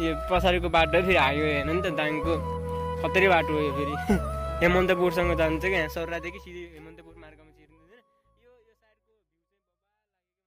यो पछाडिको बाटो फेरि हाइवे होइन नि त दाङको खतरी बाटो हो यो फेरि हेमन्तपुरसँग जान्छ क्या यहाँ सौरादेखि सिधै हेमन्तपुर मार्गमा छिरिँदैन यो यो साइडको भ्यू चाहिँ बबा लाग्यो कि